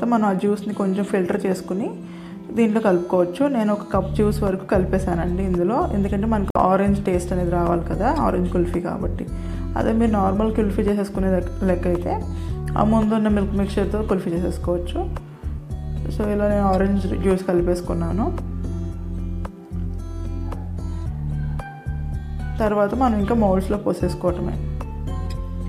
మనం ఆ జ్యూస్ని కొంచెం ఫిల్టర్ చేసుకుని దీంట్లో కలుపుకోవచ్చు నేను ఒక కప్ జ్యూస్ వరకు కలిపేశానండి ఇందులో ఎందుకంటే మనకు ఆరెంజ్ టేస్ట్ అనేది రావాలి కదా ఆరెంజ్ కుల్ఫీ కాబట్టి అదే మీరు నార్మల్ కుల్ఫీ చేసేసుకునే లెక్క అయితే ఆ ముందున్న మిల్క్ మిక్చర్తో కుల్ఫీ చేసేసుకోవచ్చు సో ఇలా నేను ఆరెంజ్ జ్యూస్ కలిపేసుకున్నాను తర్వాత మనం ఇంకా మౌల్డ్స్లో పోసేసుకోవటమే